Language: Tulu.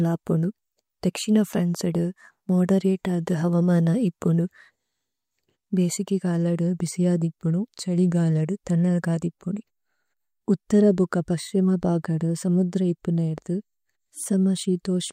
ബദലപോനു। ദക്ശിന ഫ്രന്സദു മോദേരതദു ഹവമന ഇപ്പുനു। ഭേസിഗിഗലദു ബിസിഅദ് ഇപ്പുനു, ഛദിഗലദു തന്നഗദ് ഇപ്പുനു। ഉത്തരബുക പസ്രിമബഗദു സമുദ്ര ഇപ്പുനേര്ദു, സമശിതോസ്മ